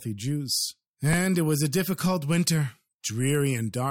Jews. And it was a difficult winter, dreary and dark,